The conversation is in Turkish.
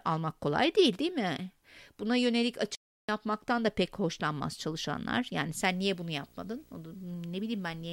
almak kolay değil değil mi? Buna yönelik açıklama yapmaktan da pek hoşlanmaz çalışanlar. Yani sen niye bunu yapmadın? Hmm, ne bileyim ben niye